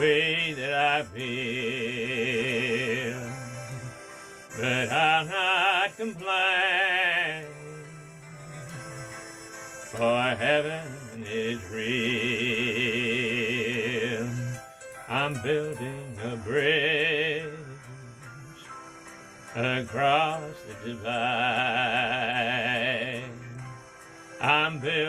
way that I feel but I'll not complain. For heaven is real. I'm building a bridge across the divide. I'm